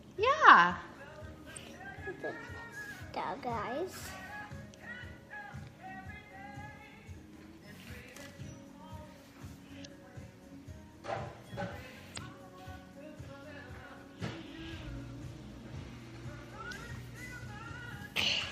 Yeah. Dog eyes.